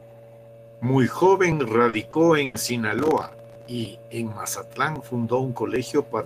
Muy joven radicó en Sinaloa, y en Mazatlán fundó un colegio